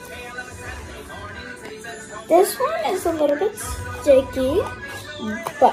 This one is a little bit sticky, but,